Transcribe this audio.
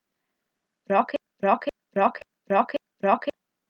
Roke